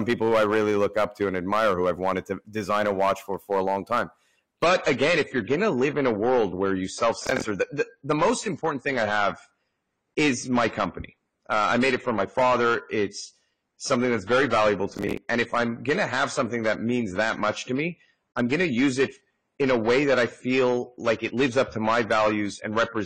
people who I really look up to and admire, who I've wanted to design a watch for for a long time. But again, if you're going to live in a world where you self censor, the, the, the, most important thing I have is my company. Uh, I made it for my father. It's something that's very valuable to me. And if I'm going to have something that means that much to me, I'm going to use it in a way that I feel like it lives up to my values and